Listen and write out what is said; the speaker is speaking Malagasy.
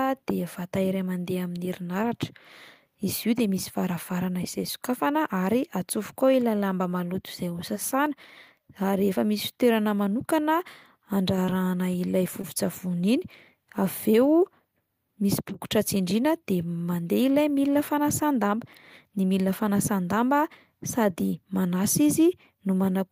dia vata iray mandeha amin'ny herinaratra, izy io de misy varavarana izay sokafana ary atsofoka ao ilay lamba maloto izay hosasana ary efa misy fitoerana manokana andrarahana ilay vovon-tsavony iny, avy eo misy bokotra tsindriana de mandeha ilay milina fanasan-damba, ny milina fanasan-damba sady manasa izy no